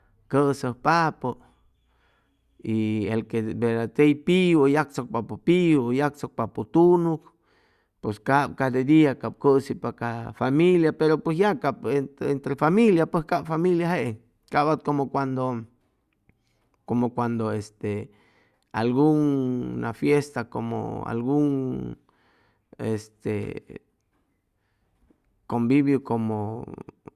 cʉsʉjpapʉ y el que verda tey piu hʉy yagchʉcpapʉ piu u yagchʉcpapʉ tunug pues cap ca de dia cap cʉsʉypa ca familia pero pues ya cap este entre familia cap ca familia jeeŋ cap wat como cuando como cuando este alguna fiesta como alguŋ este conviviu como